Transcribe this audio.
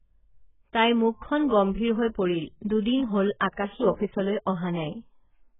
তাই মুখখন গম্ভীৰ হৈ পৰিল দুদিন হল আকাশী অফিচলৈ অহা নাই